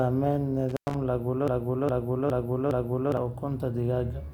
Samee nidaam lagula ukunta digaagga.